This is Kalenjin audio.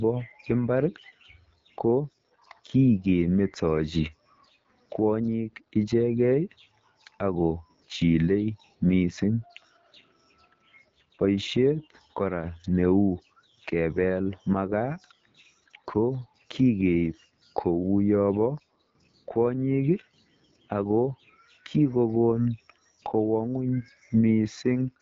mbar ko kikemetochi kwonyik ichegei ako chilei mising. Boishet kora neu kebel makaa ko kikeib kouyo bo kwonyik ako kikokon kowa ng'wony mising